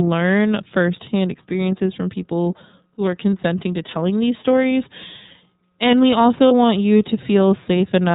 learn firsthand experiences from people who are consenting to telling these stories and we also want you to feel safe enough